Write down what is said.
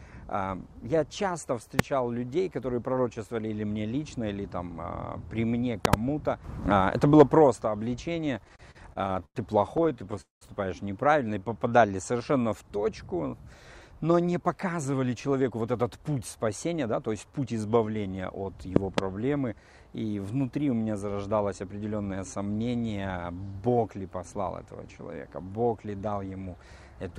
Я часто встречал людей, которые пророчествовали или мне лично, или там а, при мне кому-то. А, это было просто обличение. А, ты плохой, ты поступаешь неправильно. И попадали совершенно в точку, но не показывали человеку вот этот путь спасения, да, то есть путь избавления от его проблемы. И внутри у меня зарождалось определенное сомнение, Бог ли послал этого человека, Бог ли дал ему эту